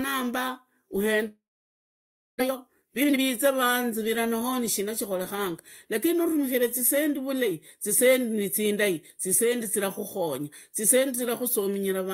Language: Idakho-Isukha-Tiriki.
mba uhenda mwoyo, viivi niviiza nivanzivira no nishinaa shikorekanga lakini nurumikhire zisendi vulai zisendi nizindai, zisendi zirakhukhonya, zisendi vulai